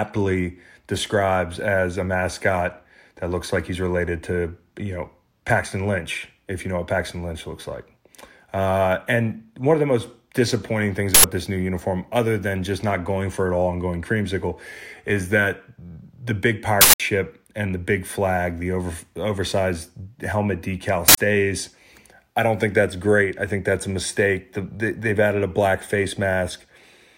aptly describes as a mascot that looks like he's related to, you know, Paxton Lynch, if you know what Paxton Lynch looks like. Uh, and one of the most disappointing things about this new uniform, other than just not going for it all and going creamsicle, is that the big pirate ship and the big flag, the over, oversized helmet decal stays. I don't think that's great. I think that's a mistake. The, they've added a black face mask.